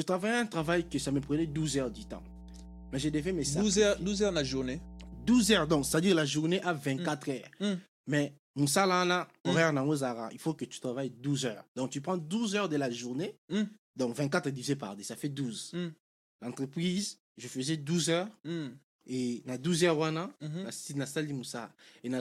travaillais un travail que ça me prenait 12 heures du temps. Mais je devais me 12 heures, 12 heures la journée. 12 heures donc, c'est-à-dire la journée à 24 mm. heures. Mm. Mais Moussa Lana, mm. horaire mm. il faut que tu travailles 12 heures. Donc tu prends 12 heures de la journée, mm. donc 24 divisé par 2, ça fait 12. L'entreprise, je faisais 12 heures. Et na 12 heures wana, mm-hmm. na na sali Moussa et na la